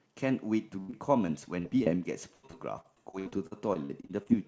can't wait to read comments when P M gets photographed going to the toilet in the future